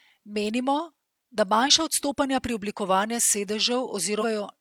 Menimo, da manjša odstopanja pri oblikovanju sedežev oziroma pokrivajo,